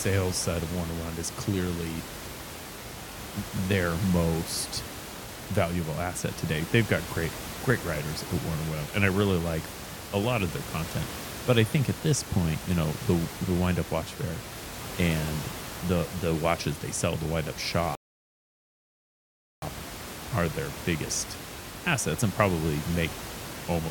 sales side of Worn and Wound is clearly their most valuable asset today. They've got great great writers at Worn and Wound, and I really like a lot of their content. But I think at this point, you know, the the wind up watch fair and the the watches they sell, the wind up shop, are their biggest assets and probably make almost